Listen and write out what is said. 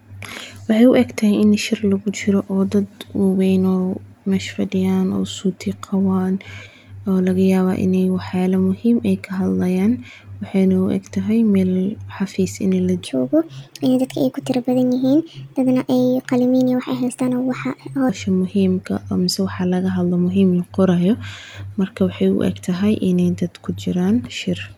Waxeey u egtahay in shir lagu jiro oo laga yaabo in wax muhiim ah laga hadlaayo, dadka wax laqoraayo, waxeey u Egtahay in wax la qoraayo oo shir lagu jiro.